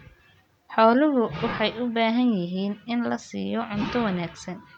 Xooluhu waxay u baahan yihiin in la siiyo cunto wanaagsan.